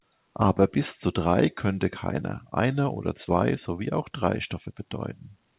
Aber "bis zu drei" könnte keiner, einer oder zwei sowie auch drei Stoffe bedeuten.